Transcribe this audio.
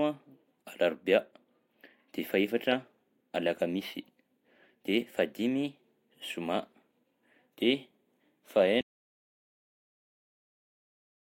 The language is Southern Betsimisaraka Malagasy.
a alarobià de fahaefatra alakamisy de fahadimy zoma de fahaenina